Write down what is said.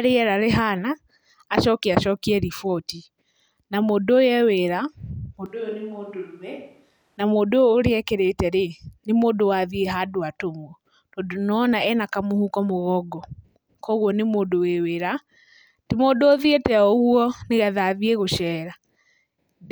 rĩera rĩhana acoke acokie riboti. Na mũndũ ũyũ e wĩra, na mũndũ ũyũ nĩ mũndũrũme na mũndũ ũyũ ũrĩa ekĩrĩte rĩ nĩ mũndũ wathiĩ handũ atũmwo, tondũ nĩwona ena kamũhuko mũgongo. Koguo nĩ mũndũ wĩ wĩra ti mũndũ ũthiĩte o ũguo nĩgetha athiĩ gũcera,